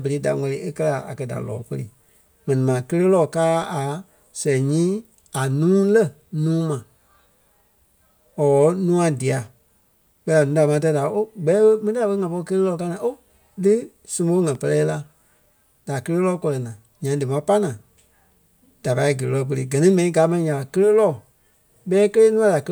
berei da wɛli e kɛ̀ la a kɛ da lɔɔ kpele. Mɛnii ma kéle lɔɔ káa a sɛŋ nyii a nuu lɛ́ nuu ma or nûa dia. Kpɛɛ la núu da e ma tɛɛ dia ooo kpɛɛ ɓé mi da ɓé ŋa pɔri kéle lɔɔ káa naa ooo lí sumo ŋa pɛrɛ la. Da kéle lɔɔ kɔlɛ naa. Nyaŋ di maŋ pa naa da pâi géle lɔɔ kpele. Gɛ ni mɛni gaa ma nya ɓa kéle lɔɔ ɓɛi kélee nûa da kéle